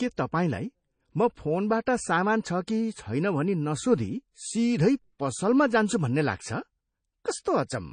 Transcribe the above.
के तपाईँलाई म फोनबाट सामान छ कि छैन भनी नसोधी सिधै पसलमा जान्छु भन्ने लाग्छ? कस्तो अचम्म!